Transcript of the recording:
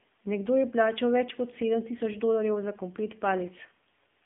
Nekdo je plačal več kot sedem tisoč dolarjev za komplet palic.